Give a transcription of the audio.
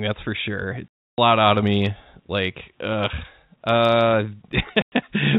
That's for sure. It lot out of me. Like, ugh. Uh,